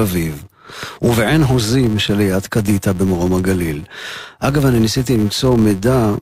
אביב, ובעין הוזים שליד קדיתא במרום הגליל. אגב, אני ניסיתי למצוא מידע